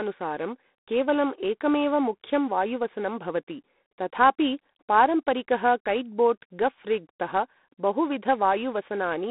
केवलम् एकमेव मुख्यं वायुवसनं भवति, तथापि पारम्परिकः कैटबोट् गफ् रिग् तः बहुविधवायुवसनानि